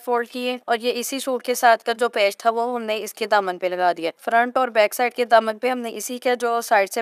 fold किए और ये इसी सूट के साथ का जो पैच था वो हमने इसके दामन पे लगा दिया फ्रंट और बैक साइड के दामन पे हमने इसी के जो साइड से